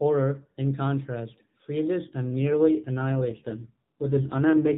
Horror, in contrast, "freezes and nearly annihilates them" with its unambiguous